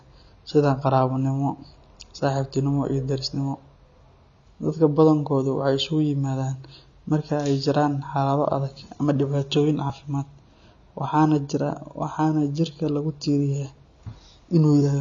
sitha qarawa nimo saxibtinimo iyo walaltinimo oo badankoda waxee iskugu imadan marke jiran halado adag ama diwatoyin cafimaad, waxana jirka lagu tiriya in u yahay